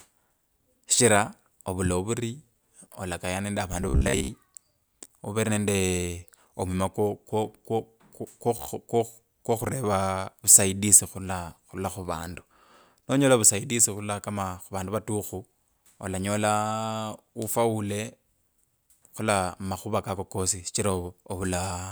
Shichira ovuri olakaya nende avandu vulayi. uvere nende omwima kwo kwo kwo kwo kwokhu kwokhureva vusaidizi khurula khurula khuvandu. Nonyola vusaidizi khurula kama khuvandu vatukhu. olanyola unable khukhola makhuva kako kosi shichira